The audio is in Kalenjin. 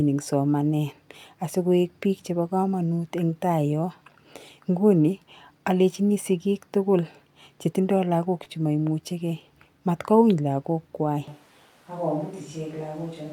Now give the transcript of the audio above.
eng somanet asikoek biik chepo komanut eng tai yo. Nguni, alechini sikik tukul chetindo lagok chemaimuchikei mat kouny lagokwa akomut ichek lakochot